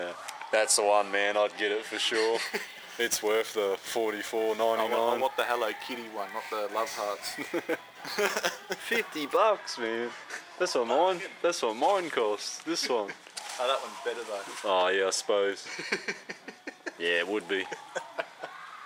that's the one, man. I'd get it for sure. it's worth the forty-four ninety-nine. I, I want the Hello Kitty one, not the Love Hearts. Fifty bucks, man. This one mine. this one mine in course. This one. oh, that one's better though. Oh yeah, I suppose. yeah, it would be.